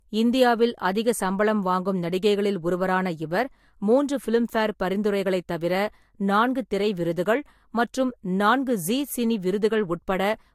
இந்தியாவில் அதிக சம்பளம் வாங்கும் நடிகைகளில் ஒருவரான இவர், மூன்று பிலிம்பேர் பரிந்துரைகளைத் தவிர, நான்கு திரை விருதுகள் மற்றும் நான்கு ஜீ சினி விருதுகள் உட்பட